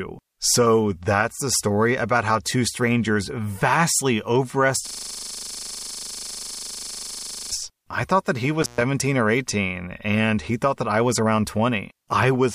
you? So that's the story about how two strangers vastly overestimated ages. I thought that he was 17 or 18, and he thought that I was around 20. I was